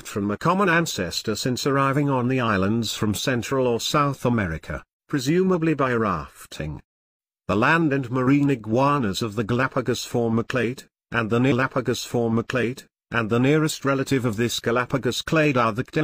from a common ancestor since arriving on the islands from Central or South America, presumably by rafting. The land and marine iguanas of the Galapagos form a clade, and the nearest relative of this Galapagos clade are the